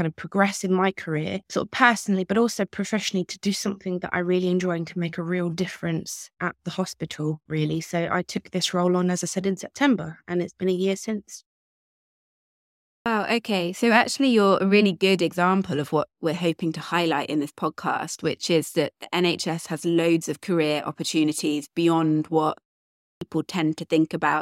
of progress in my career, sort of personally, but also professionally, to do something that I really enjoy and can make a real difference at the hospital, really. So I took this role on, as I said, in September, and it's been a year since. Wow. Okay. So actually, you're a really good example of what we're hoping to highlight in this podcast, which is that the NHS has loads of career opportunities beyond what people tend to think about